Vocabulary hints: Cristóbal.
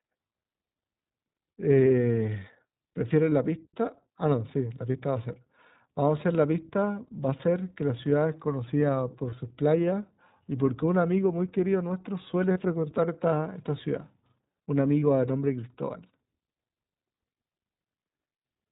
Eh, ¿prefieres la pista? Ah, no, sí, la pista va a ser. Vamos a hacer la pista, va a ser que la ciudad es conocida por sus playas y porque un amigo muy querido nuestro suele frecuentar esta, esta ciudad. Un amigo de nombre Cristóbal.